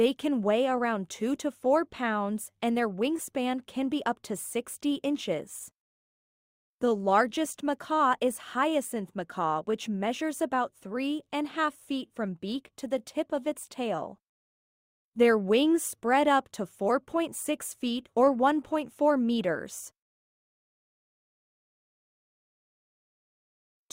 They can weigh around 2 to 4 pounds and their wingspan can be up to 60 inches. The largest macaw is hyacinth macaw which measures about 3 and half feet from beak to the tip of its tail. Their wings spread up to 4.6 feet or 1.4 meters.